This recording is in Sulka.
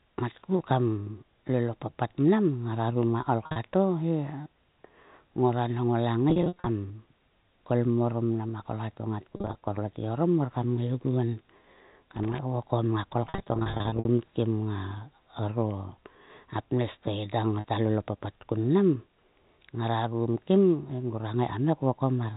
ngatku kam lol o papat mnam. Ngara rum a kolkha to he ngora nhong o langail kam kol, mar mnam a kolkha to a korlotge orom mor kam ngaguon. Kam ngai kvokom a kolkha to ngara rum kim ngaro a pnes to eda ngata lol o papat kun mnam. Ngara rum kim he ngora ngai kam vokom mar